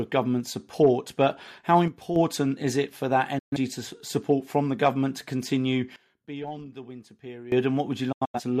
of government support. But how important is it for that energy to support from the government to continue beyond the winter period? And what would you like that to look